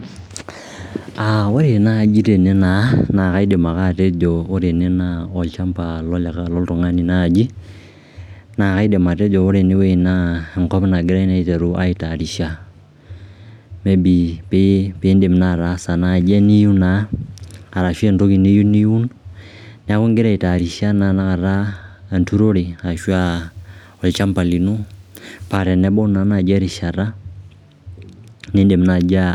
Ore naji tene nakaidim ake atejo ore ene naa olchamba lol loltungani naaji naa kaidim atejo enkop nagirai aiteru aitayarisha piidim naai ataaysa eniyieu naa atashu eniyieu niun niaku igira aitayarisha tenakata enthroned ashu olchamba lino pee tenebau naa nai erishata niidim nai